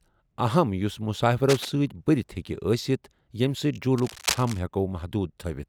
اَہَم یُس مُسافِرَو سۭتۍ بٔرِتھ ہٮ۪کہِ ٲسِتھ، ییٚمہِ سۭتۍ جھوٗلٕک تھم ہٮ۪کو محدوٗد تھٲوِتھ۔